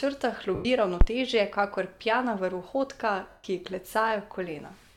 črtah lovi ravnotežje kakor pijana vrvohodka, ki ji klecajo kolena.